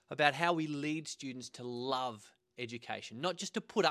about how we lead students to love education, not just to put up